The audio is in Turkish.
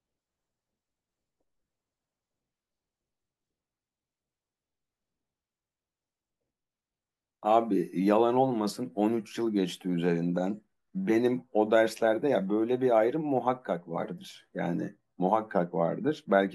Abi yalan olmasın 13 yıl geçti üzerinden. Benim o derslerde ya böyle bir ayrım muhakkak vardır. Yani muhakkak vardır. Belki